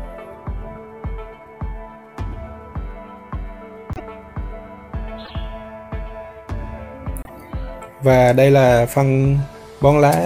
và đây là phân bón lá